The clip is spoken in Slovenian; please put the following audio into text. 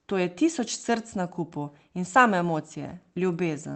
To je tisoč src na kupu in same emocije, ljubezen.